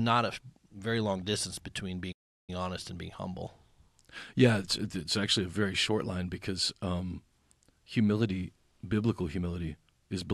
not a very long distance between being honest and being humble. Yeah, it's it's actually a very short line because um, humility, biblical humility, is